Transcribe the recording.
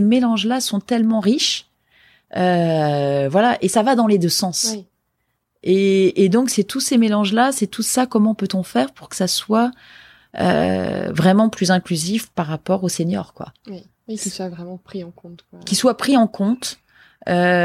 mélanges-là sont tellement riches, euh, voilà, et ça va dans les deux sens. Et, et, donc, c'est tous ces mélanges-là, c'est tout ça, comment peut-on faire pour que ça soit euh, vraiment plus inclusif par rapport au seniors, quoi. Oui, qu'il soit vraiment pris en compte. Qu'il soit pris en compte euh,